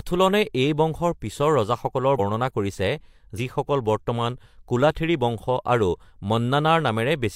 আথুলনে এই বংশৰ পিছৰ ৰজাসকলৰ বৰ্ণনা কৰিছে যিসকল বৰ্তমান কোলাথিৰী বংশ আৰু মন্নানাৰ নামেৰে